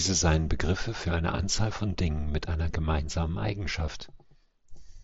Diese seien Begriffe für eine Anzahl von Dingen mit einer gemeinsamen Eigenschaft.